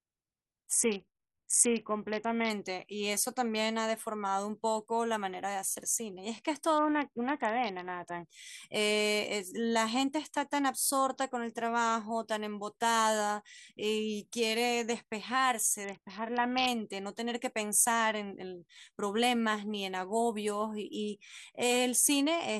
Sí, sí, completamente. Y eso también ha deformado un poco la manera de hacer cine. Y es que es toda una, una cadena, Nathan. Eh, es- la gente está tan absorta con el trabajo, tan embotada, y quiere despejarse, despejar la mente, no tener que pensar en, en problemas ni en agobios. Y, y el cine